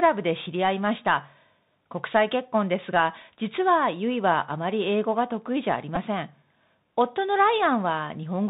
ラブで知り合いました。国際結婚ですが、実はゆいはあまり英語が得意じゃありません。夫のライアンは日本